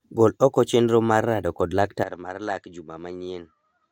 Gol oko chenro mar rado kod laktar mar lak juma manyien.